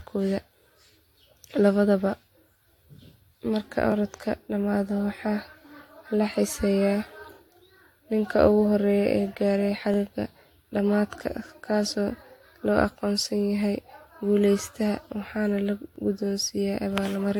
dadaalkooda labanlaabaan marka orodka dhammaado waxaa la xisaabiyaa ninka ugu horreeya ee gaaray xariiqda dhamaadka kaasoo loo aqoonsado guuleystaha waxaana la guddoonsiiyaa abaalmarin.